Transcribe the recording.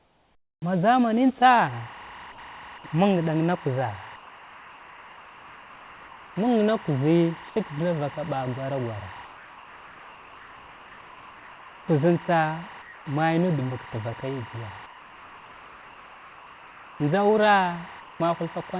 ma zamanəntsa malng ɗan nakuza’a məng na kuzəy thik navaka bla gwara gwara’a kuzəntsa may nud mɓag tavakay biya njza wura’a may hulfa kwanahan